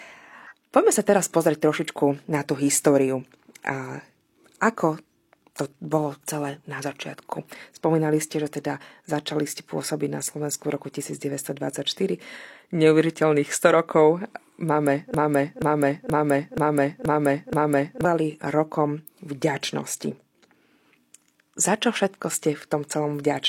Poďme sa teraz pozrieť trošičku na tú históriu. A ako to bolo celé na začiatku. Spomínali ste, že teda začali ste pôsobiť na Slovensku v roku 1924. Neuveriteľných 100 rokov máme nazvali rokom vďačnosti. Za čo všetko ste v tom celom vďační?